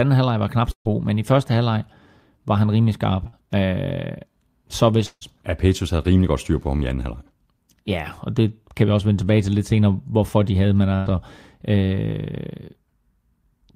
anden halvleg var knap så god, men i første halvleg var han rimelig skarp. Øh, så hvis... Petrus havde rimelig godt styr på ham i anden halvleg. Ja, og det kan vi også vende tilbage til lidt senere, hvorfor de havde, men altså... Øh,